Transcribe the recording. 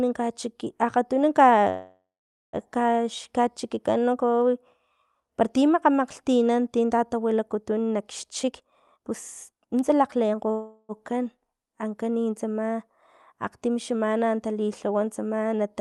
kachikin akgatuno ka xka- kachiki kawau para ti makgamakgtinan, tin tatawilikutun nakxchik pus nuntsa lakglenkgokan ankani tsama akgtim xemana talilhawa tsama nata